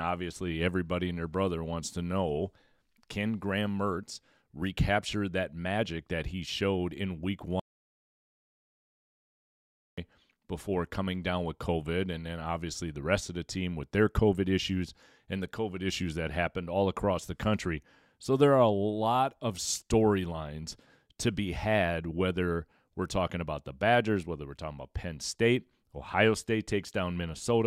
obviously, everybody and their brother wants to know can Graham Mertz recapture that magic that he showed in week one before coming down with COVID? And then obviously, the rest of the team with their COVID issues and the COVID issues that happened all across the country. So, there are a lot of storylines to be had, whether we're talking about the Badgers, whether we're talking about Penn State. Ohio State takes down Minnesota